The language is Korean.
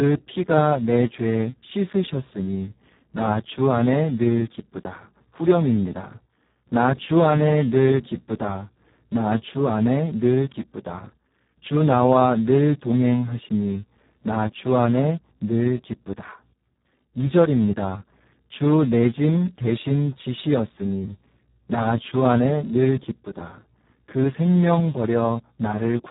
그 피가 내 죄 씻으셨으니 나 주 안에 늘 기쁘다. 후렴입니다. 나 주 안에 늘 기쁘다. 나 주 안에 늘 기쁘다. 주 나와 늘 동행하시니 나 주 안에 늘 기쁘다. 2절입니다. 주내짐 대신 지시였으니 나 주 안에 늘 기쁘다. 그 생명 버려 나를